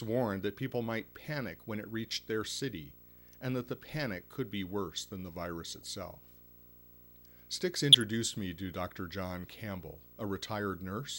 warned that people might panic when it reached their city, and that the panic could be worse than the virus itself. Styx introduced me to Dr. John Campbell, a retired nurse